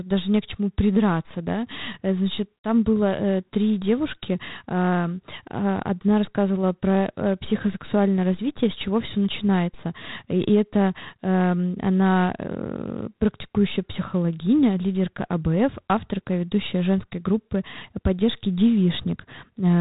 даже не к чему придраться, да. Э, значит, там было э, три девушки, э, э, одна рассказывала про э, психосексуальное развитие, с чего все начинается, и, и это э, она э, практикующая психологиня, лидерка АБФ, авторка, ведущая женской группы поддержки «Девишник»